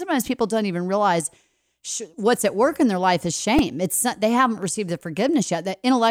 sometimes people don't even realize sh- what's at work in their life is shame it's not, they haven't received the forgiveness yet that intellectually